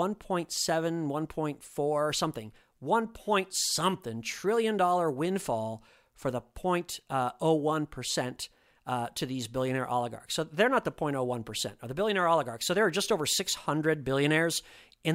1.7, 1.4, something one point something trillion dollar windfall for the 0.01% uh, uh, to these billionaire oligarchs. So they're not the 0.01%, or the billionaire oligarchs. So there are just over 600 billionaires in